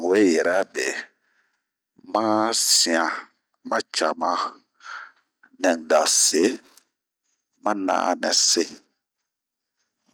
nwe yɛra bee.ma sian ma cama nɛ nda se. Ma na'a nɛ see.ma